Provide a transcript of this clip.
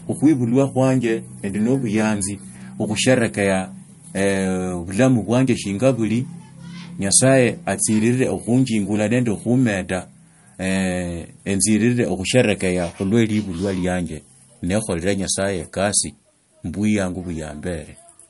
khuibulwa kwanje endi nobuyanzi okhushirekea obulamu bwanje shinga buli nyasaye atsirire khontsikura nende khusmeta enziriree okhusherekea khulwa ilibulwa lianje nakhorera nyasaye ekasi mubusiyangu bwa bere.